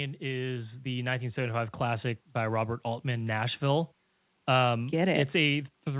is the 1975 classic by Robert Altman, Nashville. Um, Get it. It's a